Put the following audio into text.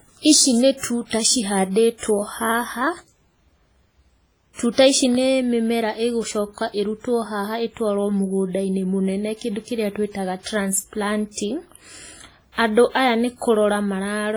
Ici nĩ tuta cihandĩtwo haha, tuta ici nĩ mĩmera ĩgũcoka ĩrutwo haha ĩtwarwo mũgũnda-inĩ mũnene kĩndũ kĩrĩa twĩtaga transplanting, andũ aya nĩ kũrora mararora